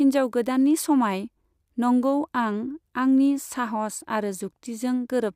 हिनजाव गोदाननि समाय, नंगौ, आं आंनि साहस आरो जुक्तिजों